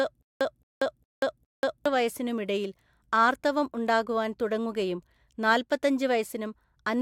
വയസ്സിനുമിടയിൽ ആർത്തവം ഉണ്ടാകുവാൻ തുടങ്ങുകയും നാല്പത്തഞ്ച് വയസ്സിനും